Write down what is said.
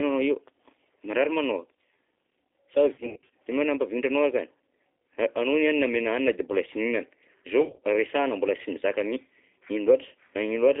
agnao io? Marary moa agnao sa vignitra? Ino moa nampavignitra anao akany? Anao niany nomena hanina de mbola sy nihinana, zao resahana mbola sy mizaka mi! Ino loatra, nagnino loatra,